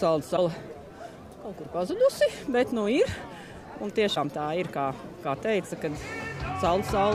salda saule kaut kur pazudusi, bet nu ir. Un tiešām tā ir, kā, kā teica, kad saule saule